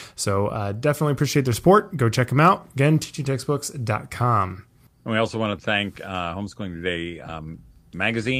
So uh, definitely appreciate their support. Go check them out. Again, teachingtextbooks.com. And we also want to thank uh, Homeschooling Today um, magazine